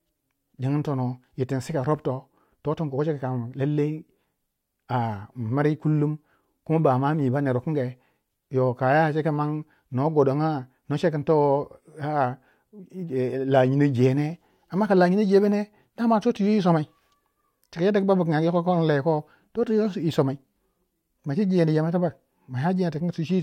dingin tono yir tin seka rob toh to tin kogu kam lallai in miri kullum, kuma bama mi ba ner wu king yo kaya cika mang no gwadanga no cekin towo a a la nyinou je ne amma ka la nyinou jebu ne dama toti yo i soma cika ku yadda ku bukange yoko ko inleko toti yo yi somai maje jendii jama tibak maya jendii tikang ti chwi